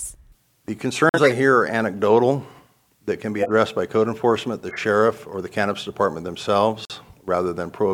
The concerns hear are anecdotal that can be addressed by code enforcement, the sheriff, or the cannabis department themselves rather than